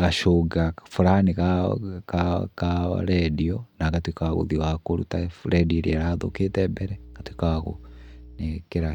gacũga furani ga, ka, ka rendiũ na ngatwĩka wa gũthiĩ wa kũruta he rendio ĩrĩa ĩrathũkĩĩte mbere ngatwĩka wa gũgekĩra